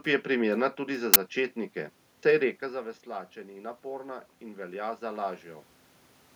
je primerna tudi za začetnike, saj reka za veslače ni naporna in velja za lažjo.